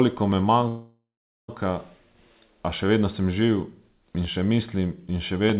Toliko me manjka, a še vedno sem živ in še mislim in še vedno